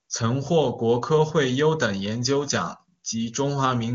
曾获国科会优等研究奖及中华民